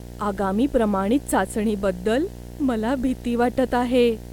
आगामी प्रमाणित चाचणीबद्दल मला भीती वाटत आहे.